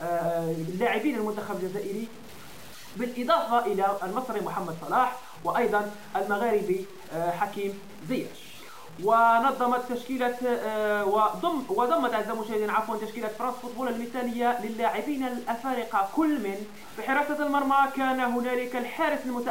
آه، لاعبين المنتخب الجزائري بالإضافة إلى المصري محمد صلاح وأيضا المغاربي آه، حكيم زياش ونظمت تشكيلة آه، وضم وضمت أعزائي المشاهدين عفوا تشكيلة فرنسا فوتبول المثالية للاعبين الأفارقة كل من في حراسة المرمى كان هنالك الحارس